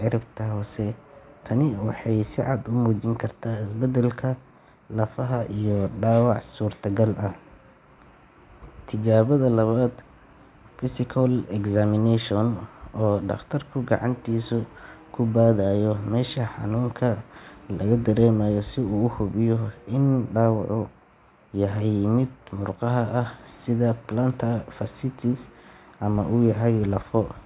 ciribta hoose. Tani waxay si cad u muujin kartaa isbeddelka lafaha iyo dhaawac suurtagal ah. Tijaabada labaad waa physical examination oo dhakhtarku gacantiisa ku baadhayo meesha xanuunka laga dareemayo si uu u hubiyo in dhaawacu yahay mid murqaha ah sida plantar fasciitis ama uu yahay lafo.